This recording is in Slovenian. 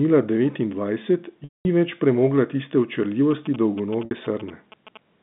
devetindvajset ni več premogla tiste očarljivosti dolgonoge srne.